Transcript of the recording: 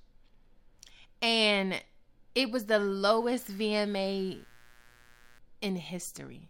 And it was the lowest VMA in history.